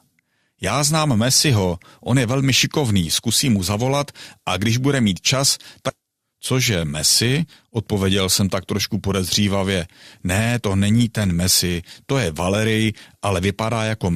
Já znám Messiho, on je velmi šikovný, zkusím mu zavolat a když bude mít čas, tak Cože Messi? Odpověděl jsem tak trošku podezřívavě. Ne, to není ten Messi, to je Valery, ale vypadá jako